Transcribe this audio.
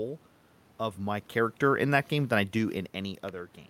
of my character in that game than I do in any other game.